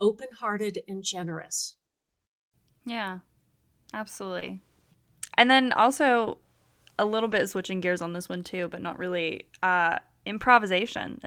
open hearted and generous. Yeah, absolutely. And then also a little bit switching gears on this one too, but not really. Uh, improvisation